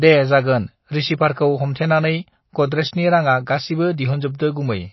दे जागोन रिसिभारखौ हमथेनानै गडरेजनि राङा गासिबो दिहुनजोबदो गुमै